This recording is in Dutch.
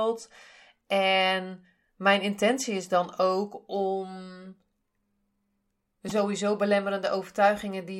En mijn intentie is dan ook om sowieso belemmerende overtuigingen die